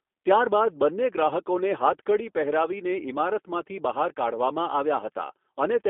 ત્યારબાદ બંને ગ્રાહકોને હાથકડી પહેરાવીને ઈમારતમાંથી બહાર કાઢવામાં આવ્યા હતા અને